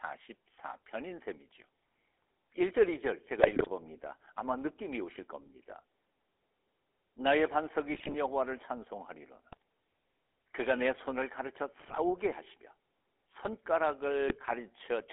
144편인 셈이죠. 1절, 2절 제가 읽어봅니다. 아마 느낌이 오실 겁니다. 나의 반석이신 여호와를 찬송하리로다. 그가 내 손을 가르쳐 싸우게 하시며 손가락을 가르쳐